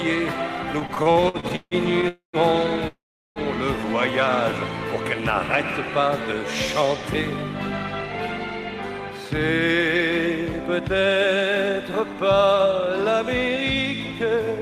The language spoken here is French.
pieds, nous continuerons le voyage pour qu'elle n'arrête pas de chanter. C'est peut-être pas l'Amérique,